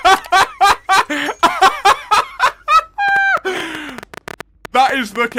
that is the